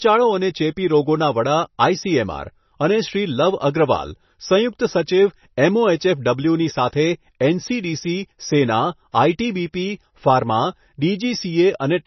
રોગચાળો અને ચેપી રોગોના વડા, આઇસીએમઆર અને શ્રી લવ અગ્રવાલ, સંયુક્ત સચિવ એમઓએચએફડબલ્યુની સાથે એનસીડીસી, સેના, આઇટીબીપી, ફાર્મા, ડીજીસીએ અને